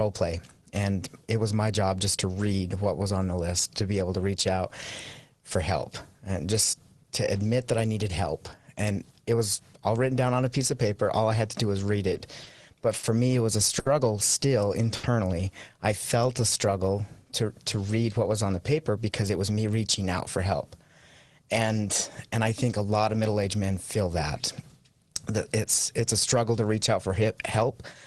role play and it was my job just to read what was on the list to be able to reach out for help and just to admit that I needed help. And it was all written down on a piece of paper. All I had to do was read it. But for me, it was a struggle still internally. I felt a struggle to, to read what was on the paper because it was me reaching out for help. And, and I think a lot of middle aged men feel that. That it's, it's a struggle to reach out for help